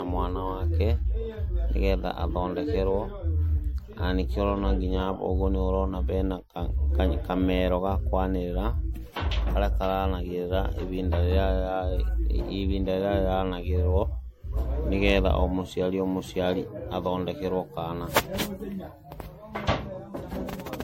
mwana wake, nĩgetha athondekerwo na nĩkĩo ũrona nginya aba ũguo nĩurona bena kamero gakwanĩrĩra, karĩa karanagĩrĩra ibinda rĩrĩa rĩranagĩrĩrwo nĩgetha o mũciari o mũciari athondekerwo kaana.